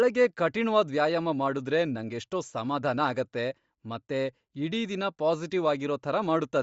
ಬೆಳಗ್ಗೆ ಕಠಿಣ್ವಾದ್ ವ್ಯಾಯಾಮ ಮಾಡುದ್ರೆ ನಂಗೆಷ್ಟೋ ಸಮಾಧಾನ ಆಗತ್ತೆ ಮತ್ತೆ ಇಡೀ ದಿನ ಪಾಸಿಟಿವ್ ಆಗಿರೋ ಥರ ಮಾಡತ್ತದು.